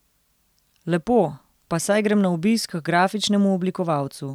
Lepo, pa saj grem na obisk h grafičnemu oblikovalcu.